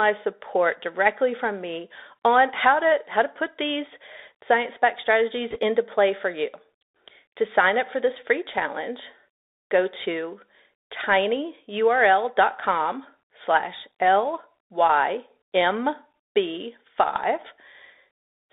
support directly from me on how to how to put these science-backed strategies into play for you. To sign up for this free challenge, go to tinyurl.com slash L-Y-M-B-5.